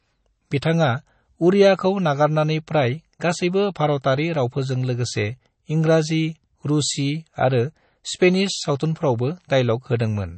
बिथाङा उड़ियाखौ नागारनानै प्राय गासैबो भारतारि रावफोरजों लोगोसे इंराजि, रूसी आरो स्पेनिश सावथुनफ्रावबो डाइल'ग होदोंमोन।